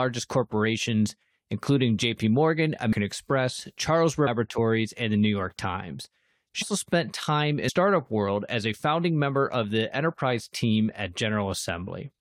largest corporations, including JP Morgan, American Express, Charles River Laboratories, and the New York Times. She also spent time in startup world as a founding member of the enterprise team at General Assembly.